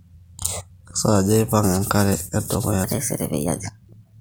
kesaaja eipamng enkari e dukuya taisere peyie ajing